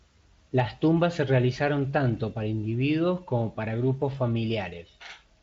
Las tumbas se realizaron tanto para individuos como para grupos familiares.